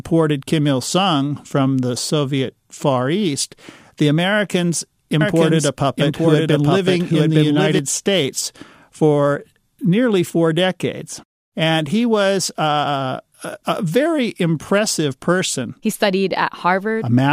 imported Kim Il sung from the Soviet Far East, the Americans imported a puppet who had been living in the United States for nearly four decades. And he was uh, a, a very impressive person. He studied at Harvard, a